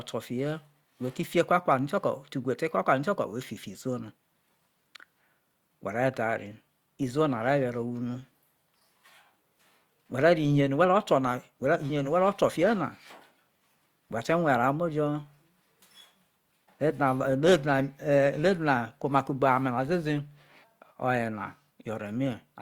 to fi ye re who re te fi ekwa kwa ni kioko te ugwe te ekwakwa ni kioko ro fi fio iziwo na were da ri se iziwo na re were owhe unu, where ro iyeno we ro to fi ye na were te gwe rai omojo we dina e dina kuoi oma kugbe ame an omojo oyena yo ore mi